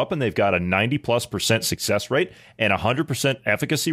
up and they've got a 90 plus percent success rate and 100% efficacy